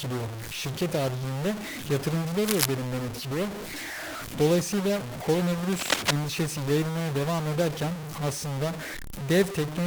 etkiliyor. Şirket haricinde yatırımcıları da derinden etkiliyor. Dolayısıyla koronavirüs endişesi yayılmaya devam ederken aslında dev teknoloji